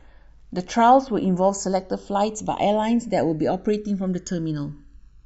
the trials will involve selected flights by airlines that will be operating from the terminal